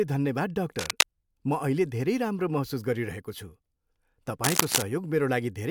धन्यवाद, डाक्टर! म अहिले धेरै राम्रो महसुस गरिरहेको छु। तपाईँको सहयोग मेरा लागि